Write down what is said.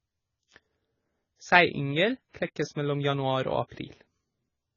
Seiyngel klekkes mellom januar og april.